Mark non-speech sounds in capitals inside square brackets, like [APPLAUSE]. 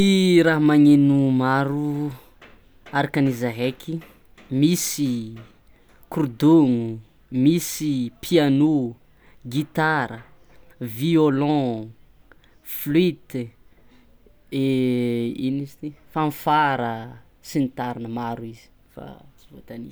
Ny raha magneno maro araka ny zah heky misy korodogno, misy piano, gitara, violon, flute, [HESITATION] ino moa izy teo fanfara sy ny tariny maro izy fa zay.